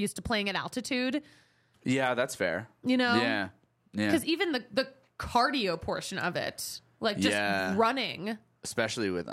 used to playing at altitude. Yeah, that's fair. You know? Yeah. Yeah. Because even the the cardio portion of it, like just yeah. running. Especially with